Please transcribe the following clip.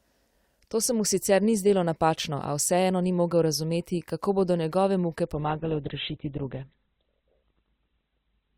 To se mu sicer ni zdelo napačno, a vseeno ni mogel razumeti, kako bodo njegove muke pomagale odrešiti druge.